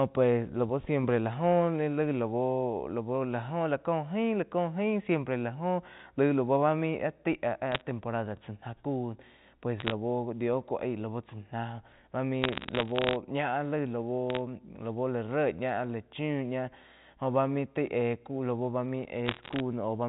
óh pues lau siempre joh li laig lau la joh la có jain siempre la joh lau bá main áh tai áh-áh temporada chá nah kuh pues lau dio kuo aij lau chá nah main lau ñia lau-lau la réh ñáh. Jo bá main tai éh ku lau bá main éh tsá ku au ba